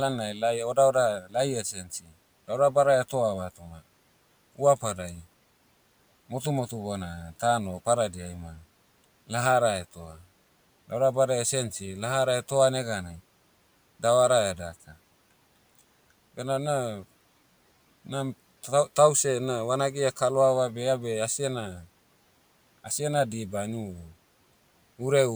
lalnai lai odaoda lai sensi, laurabada toava toma, huapadai, motumotu bona tano padadiai ma, lahara etoa. Laurabada sensi lahara etoa neganai, davara daka. Bena na, nam- tau- tau seh na vanagi kaloava beh ia beh asiena- asiena diba nu, hurehure